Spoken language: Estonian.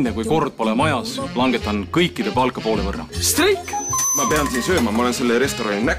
kui kord pole majas, langetan kõikide palka poole võrra. streik! ma pean siin sööma, ma olen selle restorani nägu.